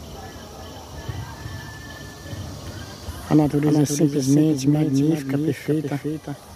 A natureza é simplesmente magnífica, perfeita.